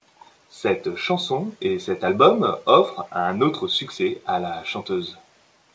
Cette chanson et cet album offrent un autre succès à la chanteuse.